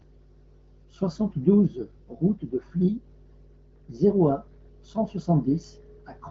soixante-douze route de Flies, zéro un, cent soixante-dix à